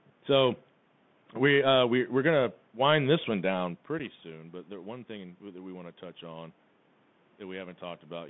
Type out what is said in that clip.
So we uh, we we're gonna wind this one down pretty soon, but the one thing that we want to touch on that we haven't talked about